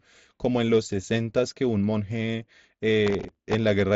como en los 60s, que un monje eh, en la guerra